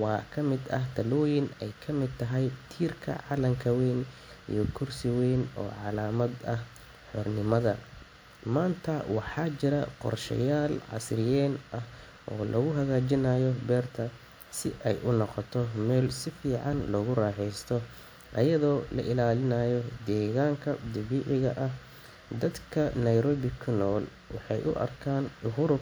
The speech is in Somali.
waxaa ka mid ah taallooyin ay ka mid tahay tiirka calanka weyn iyo kursi weyn oo calaamad u ah xornimada dalka. Maanta, waxaa jira qorshayaal casriyeyn ah oo lagu hagaajinayo beerta si ay u noqoto meel si fiican loogu raaxaysto, iyadoo la ilaalinayo deegaanka dabiiciga ah. Dadka Nairobi ku nool waxay u arkaan Uhuru Pa.